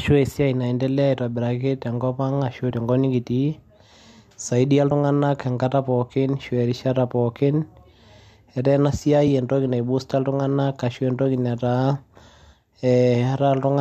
ashu esiai naendelea aitobiraki tenkop ang ashu tenkop nikitii, isaidia iltunganak enkata pookin ashu erishata pookin, etaa enasiai entoki naiposa iltunganak ashua entoki nataa eeh iltunganak